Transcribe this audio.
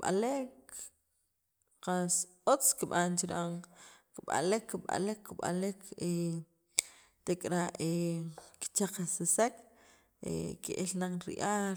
kib'alek, qas otz kib'an chiran kib'alek kib'alek, kib'alek tek'ara' kichaqajsisek ke'el nan ri'aal